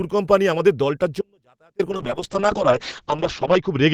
company আমাদের দলটার কোনও ব্যবস্থা না করায় আমরা সবাই খুব রেগে